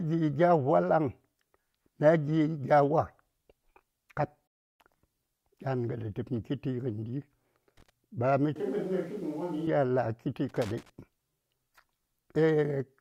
gi: gya vwalaŋ mya gi: gya wa: kab yan ŋa datəpm kitti gəndi ba mitə a: figən wonəŋ yan nə la: kitti kadai aeyyy